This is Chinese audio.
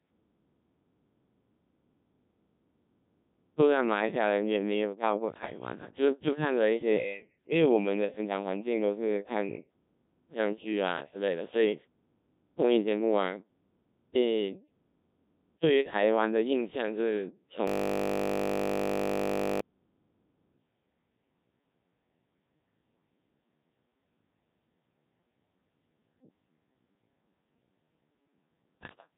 土长马来西亚人也没有到过台湾啊，就就看了一些，因为我们的成长环境都是看像剧啊之类的，所以综艺节目啊，所以对于台湾的印象就是从